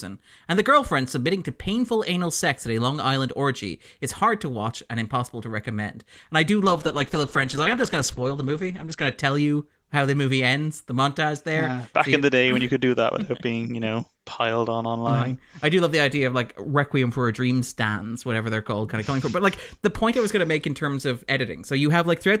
and the girlfriend submitting to painful anal sex at a Long Island orgy is hard to watch and impossible to recommend. And I do love that, like, Philip French is like, I'm just going to spoil the movie. I'm just going to tell you how the movie ends, the montage there. Yeah. Back so you... in the day when you could do that without being, you know, piled on online. I do love the idea of like Requiem for a Dream stands, whatever they're called, kind of coming from. But like the point I was going to make in terms of editing. So you have like throughout